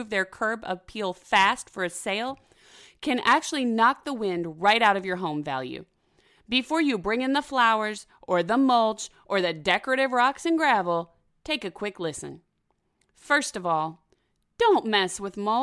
their curb appeal fast for a sale can actually knock the wind right out of your home value. Before you bring in the flowers or the mulch or the decorative rocks and gravel, take a quick listen. First of all, don't mess with mulch.